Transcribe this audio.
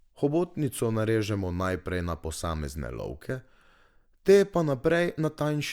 Hobotnico narežemo najprej na posamezne lovke, te pa naprej na tanjše